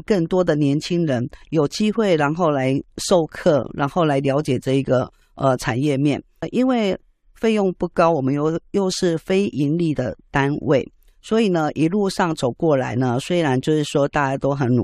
更多的年轻人有机会，然后来授课，然后来了解这一个呃产业面，因为费用不高，我们又又是非盈利的单位。所以呢，一路上走过来呢，虽然就是说大家都很努